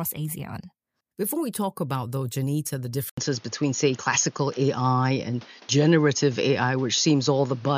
ASEAN. Before we talk about, though, Jenita, the differences between, say, classical AI and generative AI, which seems all the buzz